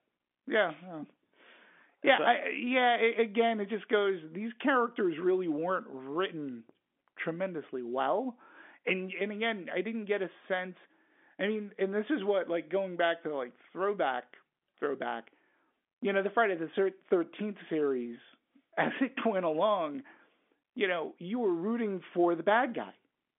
yeah, yeah, so, I, yeah. again, it just goes. These characters really weren't written tremendously well, and and again, I didn't get a sense. I mean, and this is what like going back to like throwback, throwback. You know, the Friday the Thirteenth series as it went along, you know, you were rooting for the bad guy.